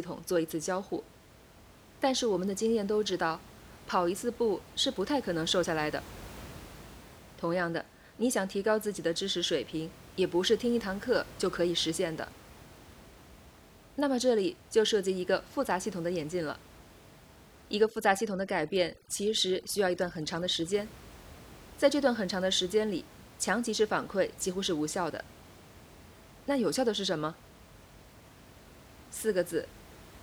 统做一次交互。但是我们的经验都知道，跑一次步是不太可能瘦下来的。同样的。你想提高自己的知识水平，也不是听一堂课就可以实现的。那么，这里就涉及一个复杂系统的演进了。一个复杂系统的改变，其实需要一段很长的时间。在这段很长的时间里，强即时反馈几乎是无效的。那有效的是什么？四个字：